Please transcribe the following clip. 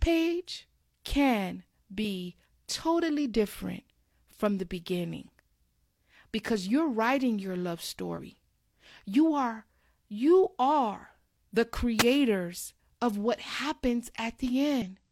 page can be totally different from the beginning because you're writing your love story. You are you are the creators of what happens at the end,